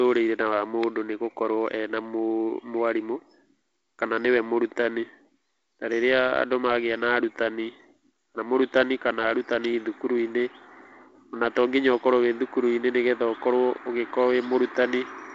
mũtũrĩre-inĩ wa mũndũ nĩ gũkorwo ena mwarimũ kana nĩwe mũrutani, na rĩrĩa andũ magĩa na arutani, mũrutani kana arutani thukuru-inĩ ona tonginya ũkorwo wĩ thukuru-inĩ nĩgetha ũkorwo wĩ mũrutani